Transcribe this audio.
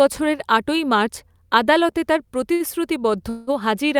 বছরের আটই মার্চ আদালতে তার প্রতিশ্রুতিবদ্ধ হাজিরার